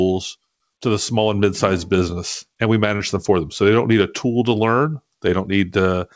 tools to the small and mid sized business, and we manage them for them. So they don't need a tool to learn. They don't need to